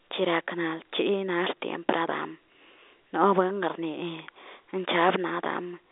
chirakanald chi naꞌ axttiempradam, na buen garnier mchabnadam